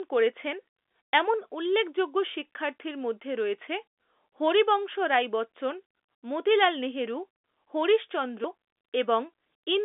করেছেন এমন উল্লেখযোগ্য শিক্ষার্থীর মধ্যে রয়েছে হরিবংশ রাই বচ্চন, মতিলাল নেহেরু, হরিশ চন্দ্র এবং